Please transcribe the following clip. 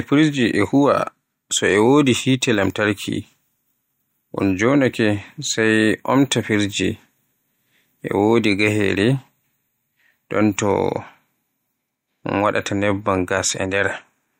Firji e huwa so e wodi hite lamtarki. Un joonaake sai un omti Firji, e wodi gahere ɗon to un watata nebban gas e nder.